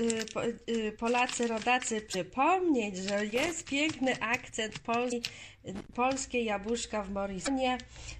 y, y, Polacy, rodacy, przypomnieć, że jest piękny akcent polski, y, polskie jabłuszka w Morisonie.